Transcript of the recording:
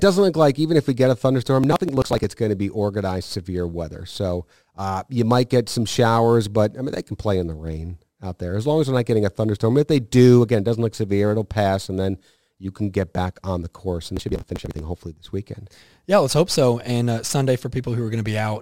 doesn't look like even if we get a thunderstorm nothing looks like it's going to be organized severe weather so uh, you might get some showers but i mean they can play in the rain out there as long as they're not getting a thunderstorm if they do again it doesn't look severe it'll pass and then you can get back on the course and they should be able to finish everything hopefully this weekend yeah, let's hope so. And uh, Sunday for people who are going to be out,